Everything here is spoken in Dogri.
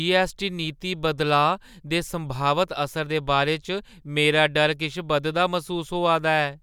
जीऐस्सटी नीति बदलाऽ दे संभावत असर दे बारे च मेरा डर किश बधदा मसूस होआ दा ऐ।